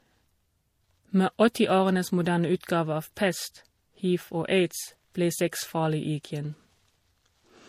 Med åttiårenes moderne utgave av pest, hiv og aids, ble sex farlig igjen.